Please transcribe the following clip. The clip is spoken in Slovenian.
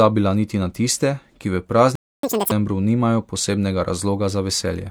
pozabila niti na tiste, ki v prazničnem decembru nimajo posebnega razloga za veselje.